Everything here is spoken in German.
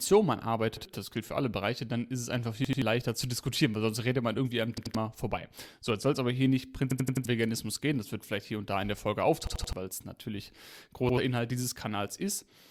man arbeitet, das gilt für alle Bereiche, dann ist es einfach viel, viel leichter zu diskutieren, weil sonst redet man irgendwie am Thema vorbei. So, jetzt soll es aber hier nicht prinzipiell um Veganismus gehen, das wird vielleicht hier und da in der Folge auftauchen, weil es natürlich großer Inhalt dieses Kanals ist.